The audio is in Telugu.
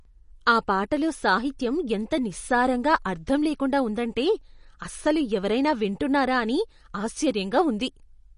ఆ పాటలో సాహిత్యం ఎంత నిస్సారంగా అర్థంలేకుండా ఉందంటే, అస్సలు ఎవరైనా వింటున్నారా అని ఆశ్చర్యంగా ఉంది.